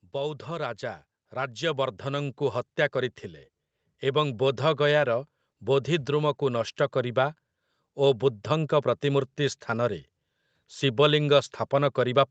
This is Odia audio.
ବୌଦ୍ଧ ରାଜା ରାଜ୍ୟବର୍ଦ୍ଧନଙ୍କୁ ହତ୍ୟା କରିଥିଲେ ଏବଂ ବୋଧଗୟାର ବୋଧିଦ୍ରୁମକୁ ନଷ୍ଟ କରିବା ଓ ବୁଦ୍ଧଙ୍କ ପ୍ରତିମୂର୍ତ୍ତି ସ୍ଥାନରେ ଶିବ ଲିଙ୍ଗ ସ୍ଥାପନ କରିବା